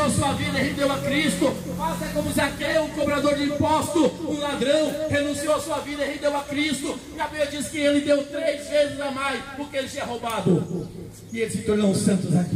sua vida e rendeu a Cristo. Faça como Zaqueu, um cobrador de imposto, um ladrão, renunciou sua vida e rendeu a Cristo. E a Bíblia diz que ele deu três vezes a mais porque ele tinha roubado. E ele se tornou um santo Zaqueu.